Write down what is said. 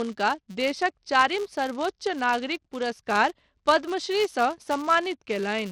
हुनका देशक चारिम सर्वोच्च नागरिक पुरस्कार पद्मश्रीसँ सम्मानित कयलनि।